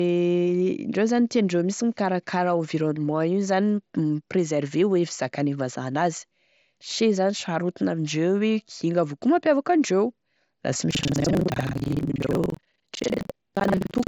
indreo zany tiandreo mihisy e mikarakara environnement io zany mi mipréserver hoe fizakane vazaha n'azy, she zany sarotiny amindreo igny, igny avao koa mampiavaky andreo, laha sy misy an'izay moa da hagnino indreo, ndre da tany mitokany